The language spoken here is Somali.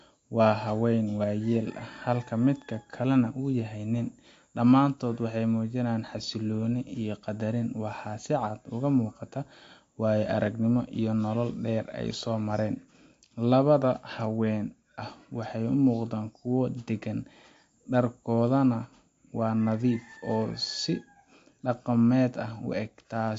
wa hawan wayal ah halka midka kle nah uyahay nin damatoda waxay mujinayan xasiloni iyo qadarin wax si cad oga muqatah way argnimo iyo nolol dar aya somaran, lawada hawanka waxay umuqdan kuwa dagan, darkodana wa nadif oo daqamad u ag tasi